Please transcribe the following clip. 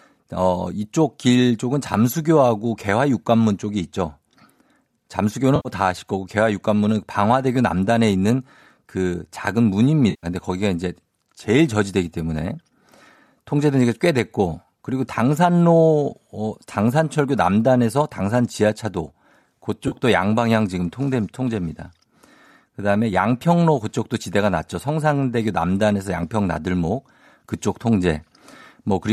어 이쪽 길 쪽은 잠수교하고 개화육관문 쪽이 있죠. 잠수교는 다 아실 거고 개화 육관문은 방화대교 남단에 있는 그 작은 문입니다. 근데 거기가 이제 제일 저지되기 때문에 통제된 지가 꽤 됐고 그리고 당산로 어, 당산철교 남단에서 당산 지하차도 그쪽도 양방향 지금 통제, 통제입니다. 그다음에 양평로 그쪽도 지대가 낮죠. 성산대교 남단에서 양평 나들목 그쪽 통제. 뭐 그리고